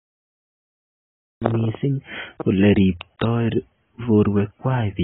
mising ole riptoi borwekwai